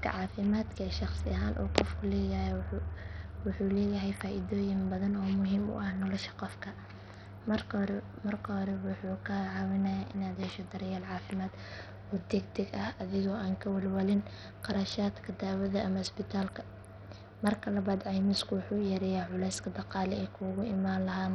caafimaadka ee shakhsi ahaan uu qofku leeyahay wuxuu leeyahay faaidooyin badan oo muhiim u ah nolosha qofka. Marka hore wuxuu kaa caawinayaa inaad hesho daryeel caafimaad oo degdeg ah adigoo aan ka walwalin qarashaadka daawada ama isbitaalka. Marka labaad caymisku wuxuu yareeyaa culayska dhaqaale ee kugu imaan lahaa